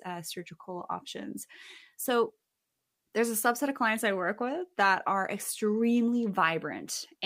uh, surgical options. So, there's a subset of clients I work with that are extremely vibrant